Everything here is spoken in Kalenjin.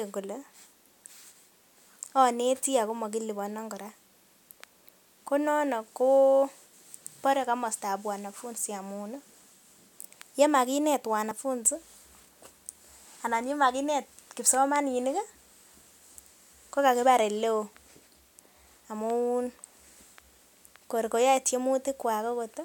kole onetii ako mokiliponon kora ko nono ko bore komostab wanafunzi amun ih yemakinet wanafunzi anan yemakinet kipsomaniat ih kokaibar eleoo amun kor koyoe tyemutik kwak okot